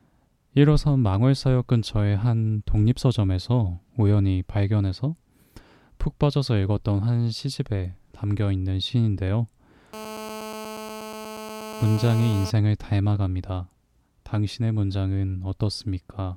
1호선 망월사역 근처의 한 독립서점에서 우연히 발견해서 푹 빠져서 읽었던 한 시집에 담겨 있는 시인데요. 문장이 인생을 닮아갑니다. 당신의 문장은 어떻습니까?